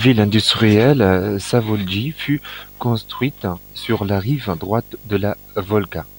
ville industrielle, Zavoljie, fut construite sur la rive droite de la Volga.